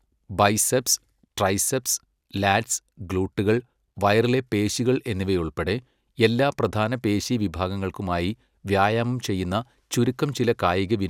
biceps, triceps, lats, ഗ്ലൂട്ടുകൾ, വയറിലെ പേശികൾ എന്നിവയുൾപ്പെടെ എല്ലാ പ്രധാന പേശി വിഭാഗങ്ങൾക്കുമായി വ്യായാമം ചെയ്യുന്ന ചുരുക്കം ചില കായിക